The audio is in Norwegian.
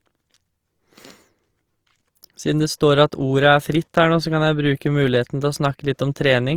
Siden det står at ordet er fritt her nå, så kan jeg bruke muligheten til å snakke litt om trening.